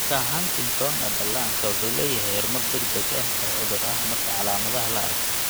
Huntington ee dhallaanka wuxuu leeyahay horumar degdeg ah oo cudur ah marka calaamadaha la arko.